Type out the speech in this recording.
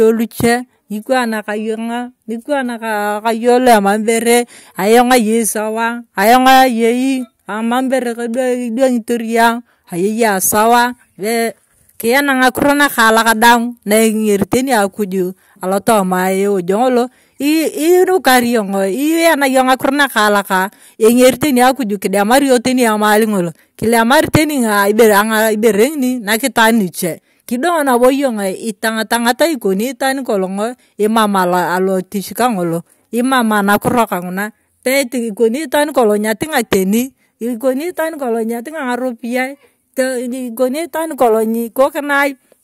yong luche nyikwan ka yong'o. nyikan kala yona la emam ibere ayong ayei sawa. ayong ayei amam ibere kidwang'itor yong ayong na eng'erit teni akuju alotoma ewojo ng'olo ii unukari yong'o. iyana yong ng'akuro nakaulaka engeri teni akuju kidemari yong'o teni emali ng'olo. kilemari teni ibere ng'ini nak itaan niche kidong nabo yong'o itang'atang'at ikoni itaaninikotona imam alotich ka ng'olo. imam anakuro kang'una peti ikoni itaan nikitong nyeting'a teni, ikoni itaan nikolong nyeting'a ng'aropiyae ikoni itaan nikkong nikokina ai.